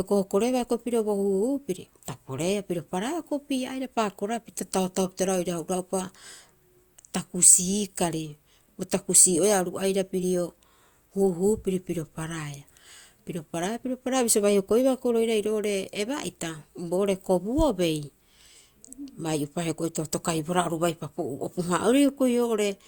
hokohokoreha hioko'i pirio bo huu huu piri ta poreea piro paraea hioko'i opii'aira tahotahopita oira hura'upa takusii kari. Bo takusii'oeaa oru aira pirio huuhuupiri piro paraea. Piro paraea piro paraea, bisio bai hokoibaa hioko'i roirai eba'ita boori kobuobei bai'opa hioko'i too to kai bohara oru bai papo'uu, opu'haa'oerii hioko'i oo'ore